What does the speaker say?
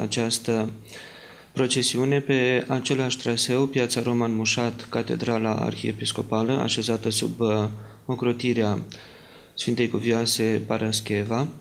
această procesiune pe același traseu, Piața Roman Mușat, Catedrala Arhiepiscopală, așezată sub ocrotirea Sfintei Cuvioase Parascheva.